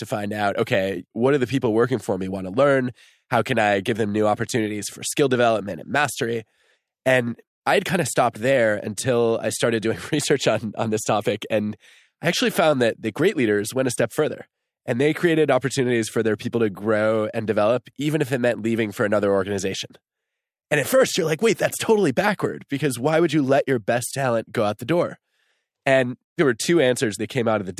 to find out, okay, what do the people working for me want to learn? How can I give them new opportunities for skill development and mastery? And I would kind of stopped there until I started doing research on, on this topic. And I actually found that the great leaders went a step further and they created opportunities for their people to grow and develop, even if it meant leaving for another organization. And at first, you're like, wait, that's totally backward because why would you let your best talent go out the door? And there were two answers that came out of the